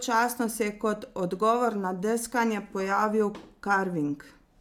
Sočasno se je kot odgovor na deskanje pojavil karving.